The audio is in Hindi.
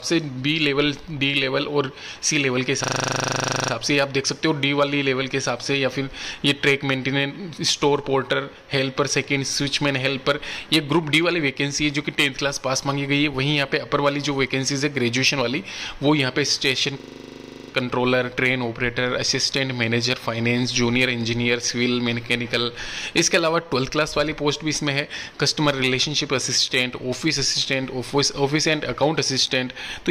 से बी लेवल डी लेवल और सी लेवल के हिसाब से आप देख सकते हो डी वाली लेवल के हिसाब से या फिर ये track maintenance store porter helper second switchman helper ये ग्रुप डी वाली वैकेंसी है जो कि टेंथ क्लास पास मांगी गई है वहीं यहाँ पे अपर वाली जो वैकेंसीज है ग्रेजुएशन वाली वो यहाँ पे station controller train operator assistant manager finance junior engineer civil mechanical इसके अलावा ट्वेल्थ क्लास वाली पोस्ट भी इसमें है customer relationship assistant office assistant office office and account assistant तो